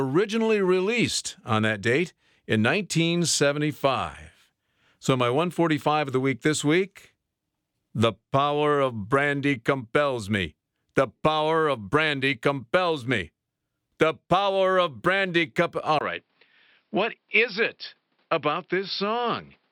originally released on that date in 1975. So, my 145 of the week this week the power of brandy compels me. The power of brandy compels me. The power of brandy cup. All right. What is it about this song?